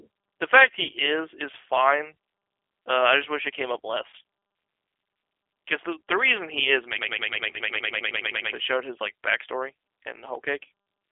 the fact he is is fine Uh, I just wish it came up less because the the reason he is makes they showed his like backstory in Whole Cake.